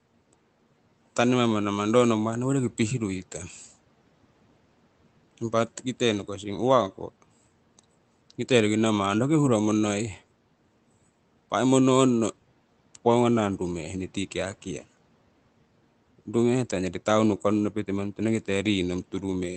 tanimamo namang ro nommai noworiki roki pih ruitong, impa. tikite nokosing uwako tikite namang roki huroo monoihe. Impa aii mononno pongonang rumehnii tii kiakia, ruumeto ongori taunu konnopitimo nutonokite rino turumehni,